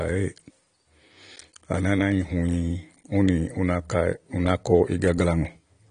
èéè, à nàáa nɛ ányi hũĩ, úni u na kɛ, u na kɔ igagla ùŋò